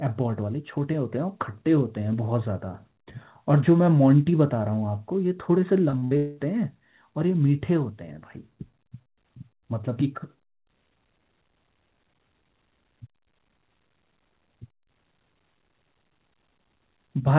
Abbott वाले छोटे होते हैं और खट्टे होते हैं बहुत ज़्यादा और जो मैं मोंटी बता रहा हूँ आपको ये थोड़े से लंबे होते हैं और ये मीठे होते हैं भाई मतलब कि भाई